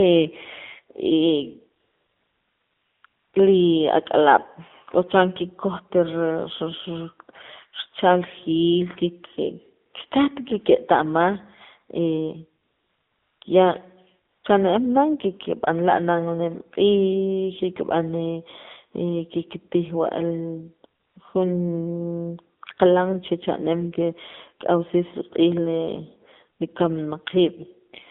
li ak'alaab' k'o chiran kikojt ri richaljiil kikajt kiketa'maj kiya' cha'neem nan kikb'anla' nan nemq'iij, kikb'an kiktij wa jun qalan che cha'neem ke k'awsis riq'iij li kamnaqiib'